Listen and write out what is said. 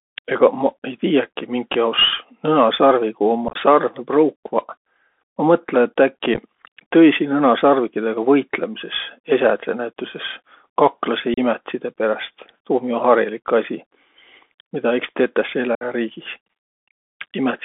Egaq maq ei tiiäki, mink jaos nõnasarviguq umma sarvõ pruukvaq. Ma mõtlõ, et äkki tõisi nõnasarvikidõga võitlõmisõs. Esädseq näütüses kaklõsõq imätside peräst, tuu um jo harilik asi, midä iks tetäs eläjäriigih, imätside